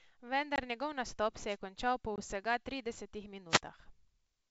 Vendar njegov nastop se je končal po vsega tridesetih minutah.